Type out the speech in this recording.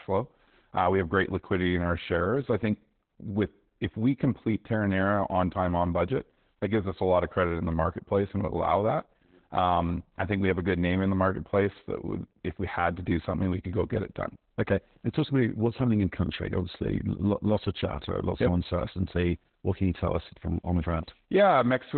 flow. Uh, we have great liquidity in our shares. I think with if we complete Terronera on time on budget, that gives us a lot of credit in the marketplace and would allow that. Um, I think we have a good name in the marketplace that would, if we had to do something, we could go get it done. Okay. And talk to me what's happening in country. Obviously, lo- lots of chatter, lots yep. of uncertainty. What can you tell us from on the ground? Yeah, Mexico's